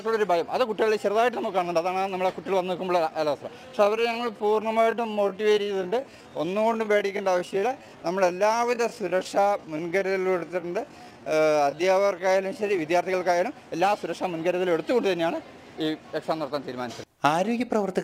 ഒരു ഭയം അത് കുട്ടികളെ ചെറുതായിട്ട് നമുക്ക് കാണുന്നുണ്ട് അതാണ് നമ്മളെ കുട്ടികൾ വന്ന് നിൽക്കുമ്പോൾ അലാവസ്ഥ പക്ഷെ അവർ ഞങ്ങൾ പൂർണ്ണമായിട്ടും മോട്ടിവേറ്റ് ചെയ്തിട്ടുണ്ട് ഒന്നുകൊണ്ട് പേടിക്കേണ്ട ആവശ്യമില്ല നമ്മൾ എല്ലാവിധ സുരക്ഷാ മുൻകരുതലും എടുത്തിട്ടുണ്ട് അധ്യാപകർക്കായാലും ശരി വിദ്യാർത്ഥികൾക്കായാലും എല്ലാ സുരക്ഷാ മുൻകരുതലും എടുത്തുകൊണ്ട് തന്നെയാണ് ഈ എക്സാം നടത്താൻ തീരുമാനിച്ചത് ആരോഗ്യ പ്രവർത്തകർ